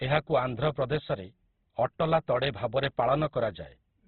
ଏହାକୁ ଆନ୍ଧ୍ରପ୍ରଦେଶରେ ଅଟଲା ତଡେ ଭାବରେ ପାଳନ କରାଯାଏ ।